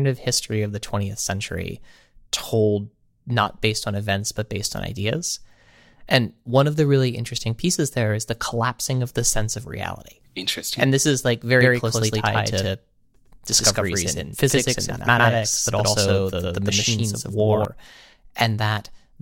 history of the 20th century told not based on events, but based on ideas. And one of the really interesting pieces there is the collapsing of the sense of reality. Interesting. And this is like very closely tied to discoveries in physics and mathematics, but also the the machines of war, and that